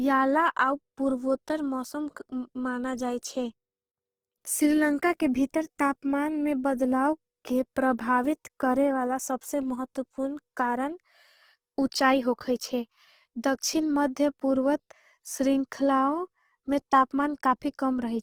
सिरिलंका के भीतर तापमान में। बदलाव के प्रभावित करेवाला सबसे महतुपुन। कारण उचाई होगाईछे दक्षिन मद्धे पूर्वत। स्रिंखलाओं में तापमान काफी कम रही